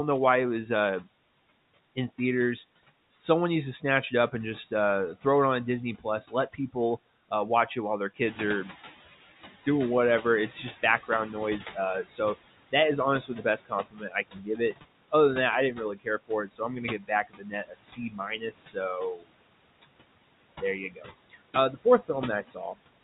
know why it was uh, in theaters. Someone needs to snatch it up and just uh, throw it on Disney Plus. Let people uh, watch it while their kids are doing whatever. It's just background noise. Uh, so that is honestly the best compliment I can give it. Other than that, I didn't really care for it. So I'm going to get back of the net a C minus. So there you go. Uh, the fourth film that I saw